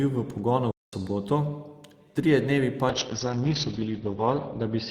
bil v pogonu soboto, trije dnevi pač zanj niso bili dovolj, da bi